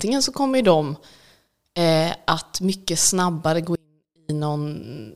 så kommer de eh, att mycket snabbare gå någon